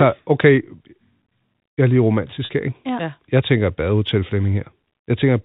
okay, jeg er lige romantisk her, ikke? Ja. Jeg tænker et badehotel, Flemming, her. Jeg tænker et